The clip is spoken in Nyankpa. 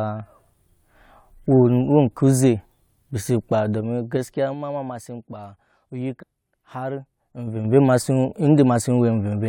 owe ŋke oze ambi si kpaa domin gaskiya ama ma ema sin kpaa eyika hari imvevei ende ema sin owe anverei